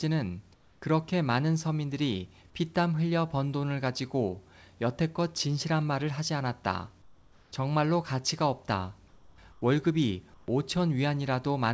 네티즌은 그렇게 많은 서민들이 피땀 흘려 번 돈을 가지고 여태껏 진실한 말을 하지 않았다. 정말로 가치가 없다. 월급이 5천 위안이라도